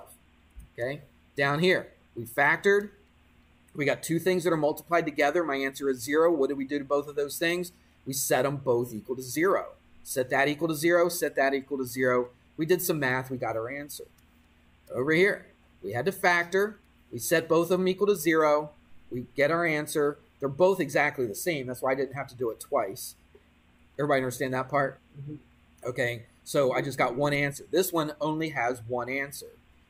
Okay, down here, we factored. We got two things that are multiplied together. My answer is zero. What did we do to both of those things? We set them both equal to zero. Set that equal to zero, set that equal to zero. We did some math, we got our answer. Over here, we had to factor. We set both of them equal to zero. We get our answer. They're both exactly the same. That's why I didn't have to do it twice. Everybody understand that part? Mm -hmm. Okay. So I just got one answer. This one only has one answer.